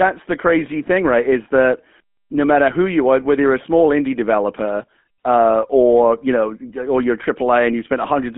that's the crazy thing, right? Is that no matter who you are, whether you're a small indie developer uh, or you know, or you're AAA and you spent hundreds